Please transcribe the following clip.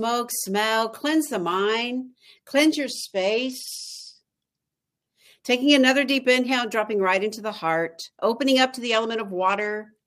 smoke, smell, cleanse the mind, cleanse your space. Taking another deep inhale, dropping right into the heart, opening up to the element of water.